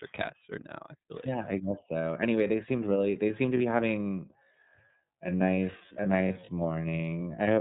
caster now. I feel like. Yeah, I guess so. Anyway, they seemed really. They seemed to be having a nice a nice morning. I hope